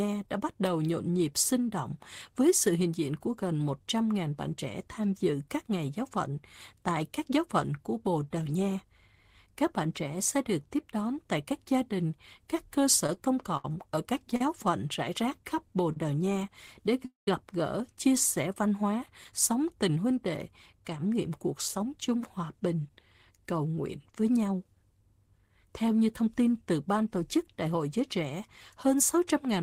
Nha đã bắt đầu nhộn nhịp sinh động với sự hiện diện của gần 100.000 bạn trẻ tham dự các ngày giáo phận tại các giáo phận của Bồ Đào Nha. Các bạn trẻ sẽ được tiếp đón tại các gia đình, các cơ sở công cộng ở các giáo phận rải rác khắp Bồ Đào Nha để gặp gỡ, chia sẻ văn hóa, sống tình huynh đệ, cảm nghiệm cuộc sống chung hòa bình cầu nguyện với nhau. Theo như thông tin từ Ban tổ chức Đại hội Giới Trẻ, hơn 600.000